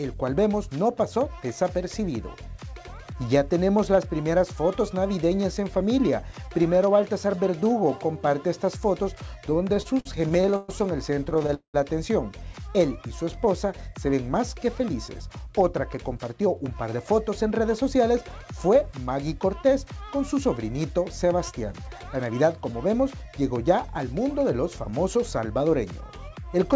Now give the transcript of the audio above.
el cual vemos no pasó desapercibido. Y ya tenemos las primeras fotos navideñas en familia. Primero Baltasar Verdugo comparte estas fotos donde sus gemelos son el centro de la atención. Él y su esposa se ven más que felices. Otra que compartió un par de fotos en redes sociales fue Maggie Cortés con su sobrinito Sebastián. La Navidad, como vemos, llegó ya al mundo de los famosos salvadoreños. El